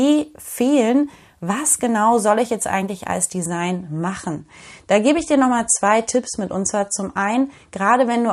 Idee fehlen, was genau soll ich jetzt eigentlich als Design machen? Da gebe ich dir nochmal zwei Tipps mit. Und zwar zum einen, gerade wenn du